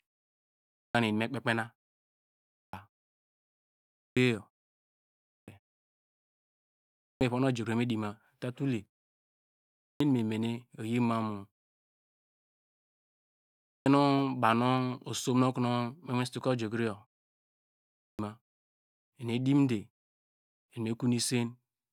oqbanke em mekpe kpenu nu wola, movreyor nu ovuno ojukro ovamudi ma otule enimemene mamu, bawnu osom nu komi soke ojukroyor dima, eni edimde, enime konu isen,